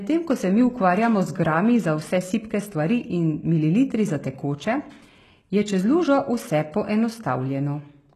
Medtem ko se mi ukvarjamo z grami za vse sipke stvari in mililitri za tekoče, je čez lužo vse poenostavljeno.